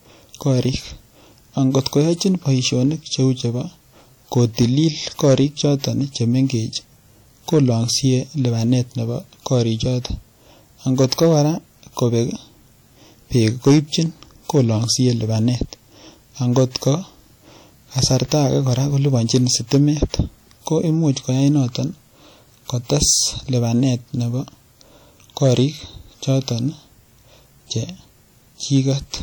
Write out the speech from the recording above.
korik angotkoyochin boishonik cheu chebo kotililit korik choton chemengech kolongsie lipanet nebo korichoton angotko kora kobek beek koipchin kolongsie lipanet angotko kasarta age kolipanji sitimet ko imuch koyai noton kotes lipanet nebo korik choton che chiket